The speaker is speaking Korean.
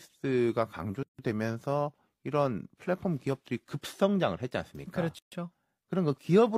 서비스가 강조되면서 이런 플랫폼 기업들이 급성장을 했지 않습니까? 그렇죠. 그런 거 기업으로서의